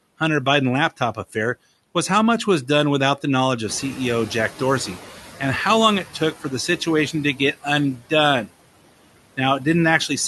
Hunter Biden laptop affair was how much was done without the knowledge of CEO Jack Dorsey and how long it took for the situation to get undone. Now, it didn't actually